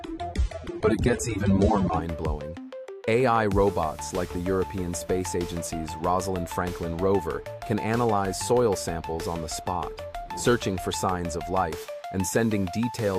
But it gets even more mind-blowing. AI robots like the European Space Agency's Rosalind Franklin rover can analyze soil samples on the spot, searching for signs of life and sending detailed